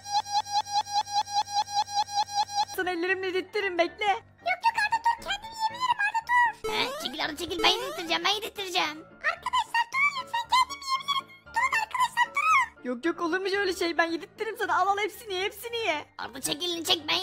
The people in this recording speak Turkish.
sana ellerimle dittiririm bekle çekil arada çekil ben yedirteceğim ben yedirteceğim. Arkadaşlar durun lütfen kendim yemeyeyim. Durun arkadaşlar durun. Yok yok olur mu öyle şey ben yedirtirim sana al al hepsini ye, hepsini ye. Arda çek çek ben